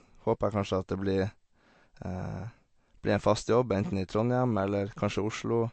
håper jeg kanskje at det blir blir en fast jobb, enten i Trondhjem eller kanskje Oslo.